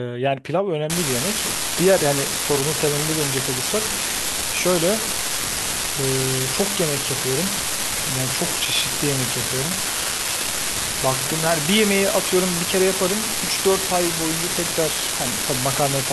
yani pilav önemli bir yemek. Diğer yani sorunun temeline dönecek olursak şöyle e, çok yemek yapıyorum. Yani çok çeşitli yemek yapıyorum. Baktım yani bir yemeği atıyorum bir kere yaparım. üç dört ay boyunca tekrar hani tabii makarnayı